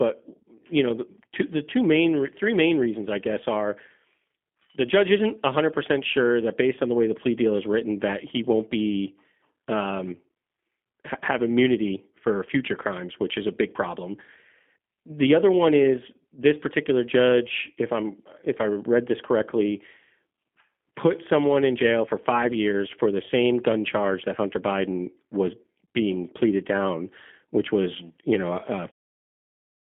but you know, the two, the two main, three main reasons, I guess, are the judge isn't 100% sure that based on the way the plea deal is written that he won't be um, ha- have immunity for future crimes which is a big problem the other one is this particular judge if i'm if i read this correctly put someone in jail for five years for the same gun charge that hunter biden was being pleaded down which was mm-hmm. you know uh, falsifying a 4573